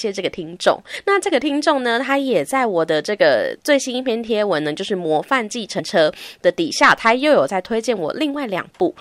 谢这个听众。那这个听众呢，他也在我的这个最新一篇贴文呢，就是《模范继承车》的底下，他又有在推荐我另外两部。